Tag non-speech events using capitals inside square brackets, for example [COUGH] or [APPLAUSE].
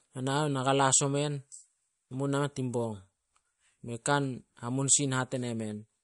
[UNINTELLIGIBLE] Na galas omen, men mu nah tin bong. Bei kan hamunisin hate nemen,